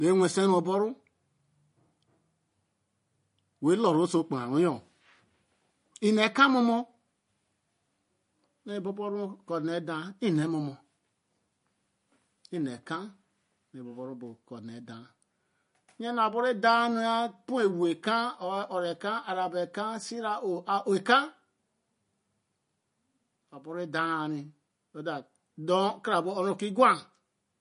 baa even seru o-bo-ru wen lor ru oso wpn ru yo, enee ekan momo ra bo-bo ru oka nēe dāa ar nēe eken ra bo-bo ru bo ka nēe daa or nyen na bo re daa enura po ē- wo eken, o-rō ken, na ra ba kee or sie-ra ō ā-ō kem, ba bo ru daa yi so thatkara bo horu kigwa,